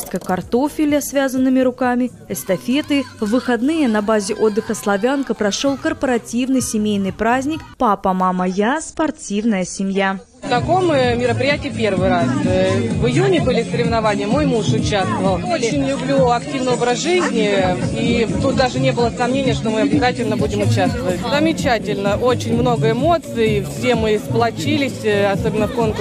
картофеля связанными руками, эстафеты. В выходные на базе отдыха «Славянка» прошел корпоративный семейный праздник «Папа, мама, я. Спортивная семья». В таком э, мероприятии первый раз. Э, в июне были соревнования, мой муж участвовал. Очень люблю активный образ жизни, и тут даже не было сомнения, что мы обязательно будем участвовать. Замечательно, очень много эмоций, все мы сплочились, э, особенно в конкурсе